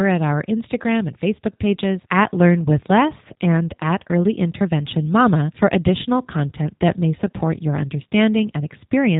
at our Instagram and Facebook pages at Learn with Less and at Early Intervention Mama for additional content that may support your understanding and experience